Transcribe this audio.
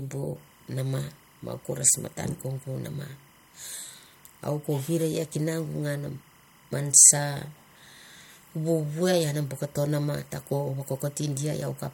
bu nama bu mama, mou ko resmatan kongu nama. A u ko verie e kinagu ngana man sa wewe inabu poko nama e ie ta ko vakokokotie de a iau kap